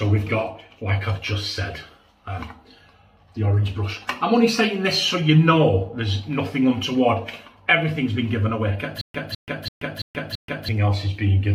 we've got, like I've just said, um, the orange brush. I'm only saying this so you know there's nothing untoward. Everything's been given away. The Everything else is being given